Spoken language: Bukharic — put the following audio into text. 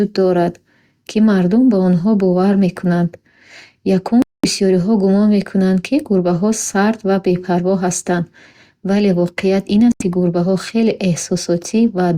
дорад, ки мардум ба онҳо бовар мекунанд. Якум, бисёриҳо гумон мекунанд, ки гурбаҳо сард ва бепарво ҳастанд, вале воқеият ин аст, ки гурбаҳо хеле эҳсосотӣ ва